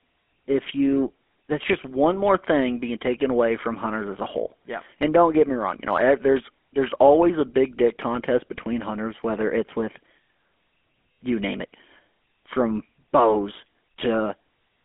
if you that's just one more thing being taken away from hunters as a whole. Yeah. And don't get me wrong, you know, there's there's always a big dick contest between hunters whether it's with you name it from bows to